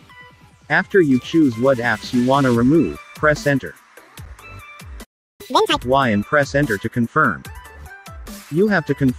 After you choose what apps you wanna remove, press enter. Then type Y and press enter to confirm. You have to